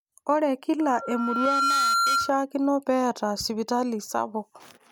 Ore kila emurua naa keishiakino peeta sipitali sapuk.